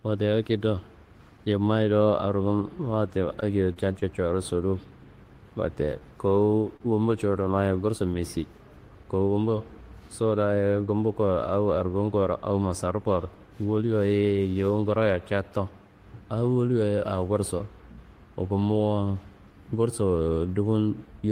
Wote akedo yomma dowo argumma wote akendo catco cowodu sudu, wote kowu gumbu cuwudununayi gursu mea si, kawu gumbu sudayiye gumbu koro awu argu koro awu masar koro, woli wayi yowu ngurayayi catto a woli wayi a gursu gumbu gursu dufu n